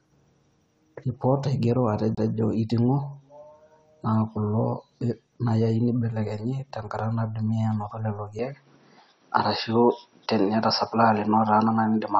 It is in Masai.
report aigero atejo iting'o, naa kulo naai ayieu nibelekenyi tenkata nadumia lelo keek, arashu teniata supplier lino naai otaana niindim